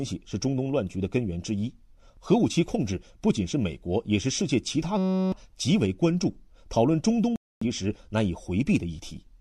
系是中东乱局的根源之一；核武器控制不仅是美国，也是世界其他极为关注、讨论中东题时难以回避的议题。